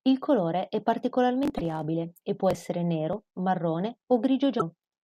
Il colore è particolarmente variabile e può essere nero, marrone o grigio-giallastro.